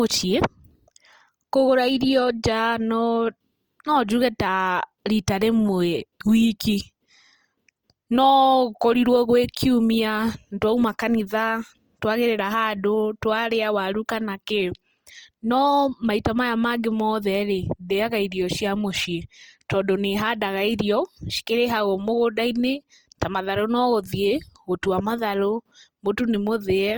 mũciĩ, kũgũra irio nja no, no njuge ta rita rĩmwe wiki, no gũkorirwo gwĩ kiuma nĩtwauma kanitha twagerera handũ, twarĩa waru kana kĩ no maita maya mangĩ mothe-rĩ ndĩaga irio cia mũciĩ, tondũ nĩ handaga irio, cikĩrĩ hau mũgũnda-inĩ ta matharũ nogũthiĩ gũtua matharũ, mũtu nĩ mũthĩe